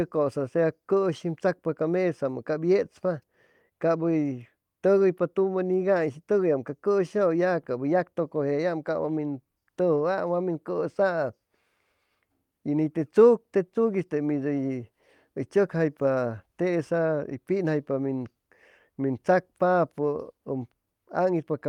cusa sea cushi um tsacpa ca mesa'mu cab yetspa cab uy tuguypa tumu nigay y si tuguyaam ca cushijuu cab uy yactucujayam ca wa mi cusa'am y ne te tsuc te mid uy tsucjaypa tesa uy pinjaypa min tsacpapu um ag'itpapu ca